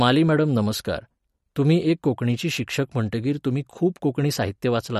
Ramali madam नमस्कार, तुमी एक कोंकणीची शिक्षक म्हणटकीर तुमी खूब कोंकणी साहित्य वाचलां